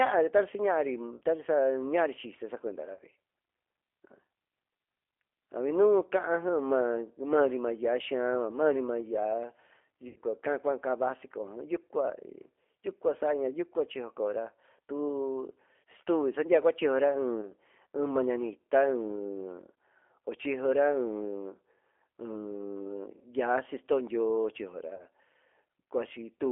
naari tari sañari sacuendara tari saa ñaa chiste cuendara viayi maa kaa maa yaa skaa yucua maari mayaá kaa cua kaabi coyogeo yucua saaiñi gee yucua chiyso coyora tu siytuvi chisora mañanita eeochisora eeyaa siy stodyio chisora cuachi y tuvi